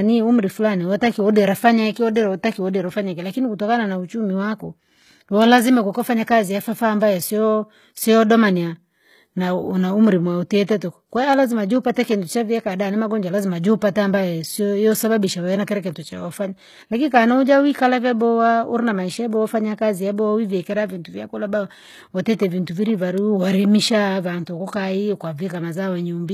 umri furani wotakiwa udire fanya udire utaki ufanye iki lakini kutokana na uchumi wako, wolazima kukafanya kazi yafafa ambayo sio- siio udomanya, nau- naumri mwe utite tuku, kwe alaziama jupate kintu chavia kada nimagonjwa lazima jupata ambayo sio yosababisha uwe na kila kintu cha ufanya, lakini kana uja wikala vyabowa ulinamaisha yabowa fanya kazi yabowa wivikira vintu vyako labda watite vintu vilivalu walimisha avantu kukayi ukwavika mazao nyumbi,